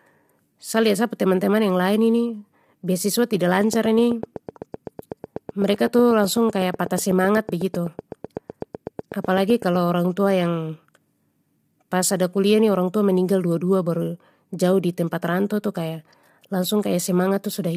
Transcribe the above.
Sa lihat sa pu teman teman yang lain ini beasiswa tida lancar ini, mereka tu langsung kaya patah semangat begitu. Apalagi kalau orang tua yang, pas ada kuliah ni orang tua meninggal dua dua baru jauh di tempat rantau tu kaya, langsung kaya semangat tu sudah